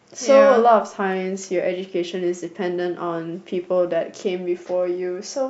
so a lot of times your education is dependent on people that came before you so